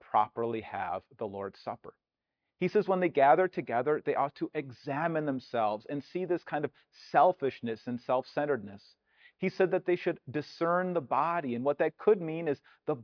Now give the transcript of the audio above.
properly have the Lord's Supper. He says when they gather together, they ought to examine themselves and see this kind of selfishness and self centeredness. He said that they should discern the body, and what that could mean is the